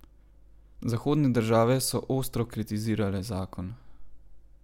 Zahodne države so ostro kritizirale zakon.